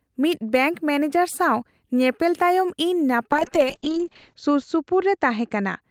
ᱢᱤᱫ bank manager ᱥᱟᱶ ᱧᱮᱯᱮᱞ ᱛᱟᱭᱚᱢ ᱤᱧ ᱱᱟᱯᱟᱭᱛᱮ ᱤᱧ ᱥᱩᱨᱥᱩᱯᱩᱨ ᱮ ᱛᱟᱦᱮᱸ ᱠᱟᱱᱟ,